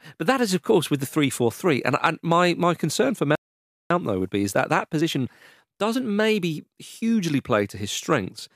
But that is, of course, with the three-four-three. And, and my, my concern for Mount, though, would be is that that position doesn't maybe hugely play to his strengths